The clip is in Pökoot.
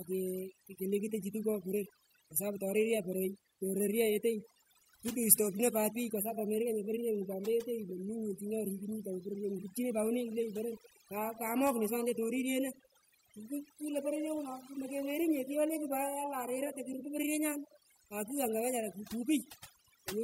kelekuto chitu ngo poror kwa sapu torir ye poror ye yeteyi kudistopunei pat pich kwa sapu tomerika nyinye porory engu pat mpo yete mominye chii nyongorokunyi tomopororgengu hupchinenyi poror kamok ne aswanete torikyeno ku kulo pororyengu no ouch mokeweru nye kuyo le kugh pat aa olan rira tokurupu pororyengani akung anya ye kukuy rakugh